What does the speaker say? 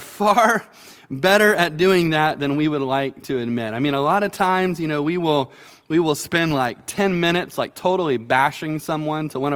far better at doing that than we would like to admit. I mean, a lot of times, you know, we will we will spend like 10 minutes like totally bashing someone to one